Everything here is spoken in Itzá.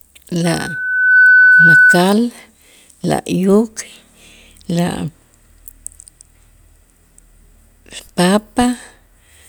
La makal, la yuk, la papa,